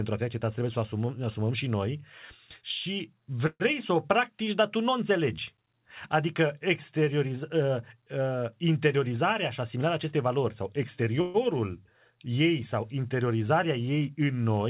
pentru a fi acceptați trebuie să o asumăm, ne asumăm și noi. Și vrei să o practici, dar tu nu o înțelegi. Adică exterioriz- uh, uh, interiorizarea și asimilarea acestei valori sau exteriorul ei sau interiorizarea ei în noi